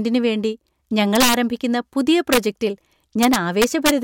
വേണ്ടി ഞങ്ങൾ ആരംഭിക്കുന്ന പുതിയ പ്രോജക്റ്റിൽ ഞാൻ ആവേശഭരിതനാണ്.